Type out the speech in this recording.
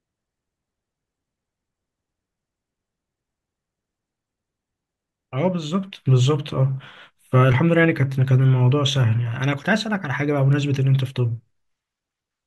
اه بالظبط بالظبط اه فالحمد لله يعني كانت كان الموضوع سهل يعني انا كنت عايز اسالك على حاجه بقى بمناسبه ان انت في طب